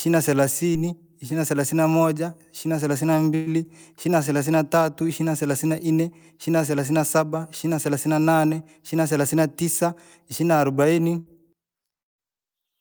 ishina sarasini, ishina sarasini namoja, ishina sarasini nambli, ishina sarasini natatu, ishina sarasini nainne, ishina sarasini nasaba, ishina sarasini nanane, ishina sarasini natisa, ishina arobaini,